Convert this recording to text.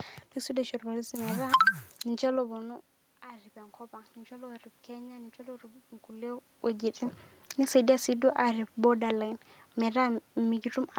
keisudoo oshi lpolisi metaa ninche looponu aarip enkopang, ninche loorip [cd] kenya ninche loorip nkule wejitin, neisaidia sii duo naarip border line metaa mikitum